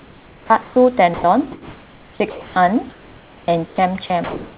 Katsu Tendon Sekihan and Cham Cham